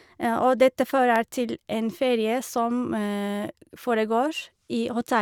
Og dette fører til en ferie som foregår i